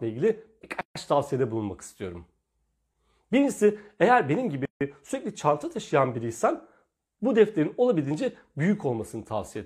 ilgili birkaç tavsiyede bulunmak istiyorum. Birincisi eğer benim gibi sürekli çanta taşıyan biriysen bu defterin olabildiğince büyük olmasını tavsiye